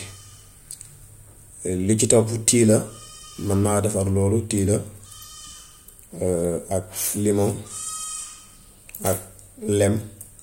Li ci toppu tea la. Man maa defar loolu ak limoo ak lem.